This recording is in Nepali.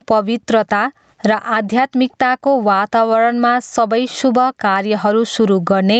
पवित्रता र आध्यात्मिकताको वातावरणमा सबै शुभ कार्यहरू सुरु गर्ने